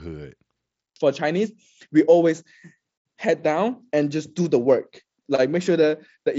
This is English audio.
For Chinese, we always head down and just do the work like make sure that the